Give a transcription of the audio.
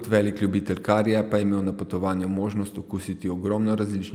velik ljubitelj karija pa je imel na potovanju možnost okusiti ogromno različnih